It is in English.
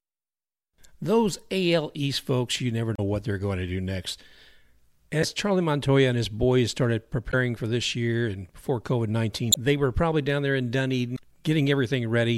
Those AL East folks, you never what they're going to do next. As Charlie Montoyo and his boys started preparing for this year and before COVID 19 they were probably down there in Dunedin getting everything ready,